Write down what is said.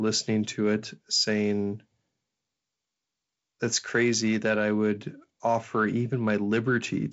listening to it, saying, That's crazy that I would offer even my liberty